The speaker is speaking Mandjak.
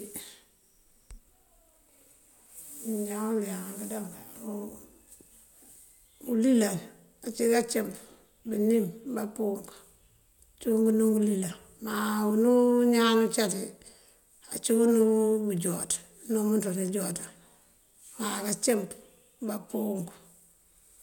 njá. Manjákul yáank daŋ ulilan ací kacëmp, bënim, bapúunk cúun unú ngënú ulilan má unú wí ñaan caţ wí ací unú bëjooţ unú wumënţ waŋ këjooţan. Má kacëmp, bapúunk,